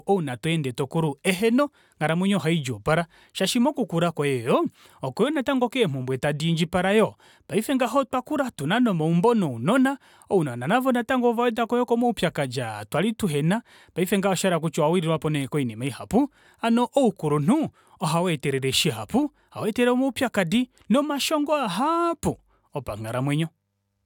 ouna toende tokulu? Eheno onghalomwenyo ohadjuupala shaashi mokukula kwoye yoo oko yoo natango keemumbwe tadi ndjipala yoo paife ngaha twakula otuna nomaumbo nounona, ounona navo yoo natango ovawedako yoo komaupyakadi aa twali tuhena paife ngaha oshahala kutya owa wililwapo nee koinima ihapu hano oukulunhu oha weetelele shihapu ohaweeetelele omaupyakadi nomashongo ahaapu opanghalamwenyo.